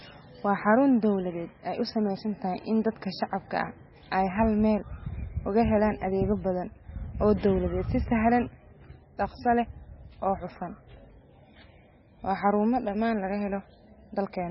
Waa xaruun dawladeed ay u sameysan tahay in dadka shacabka ah ay hal meel uga helaan adeegyo badan oo dawladeed si sahlan ,dhakhsa leh oo hufan ,waa xaruumo dhamaan laga helo dalkeena.